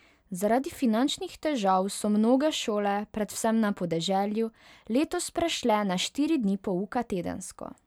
Zaradi finančnih težav so mnoge šole, predvsem na podeželju, letos prešle na štiri dni pouka tedensko.